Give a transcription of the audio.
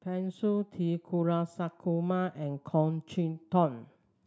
Pan Shou T Kulasekaram and Goh Chok Tong